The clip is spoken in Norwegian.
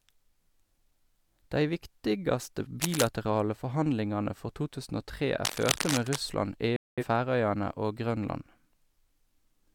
Dei viktigaste bilaterale forhandlingane for 2003 er førte med Russland, Færøyane og Grønland.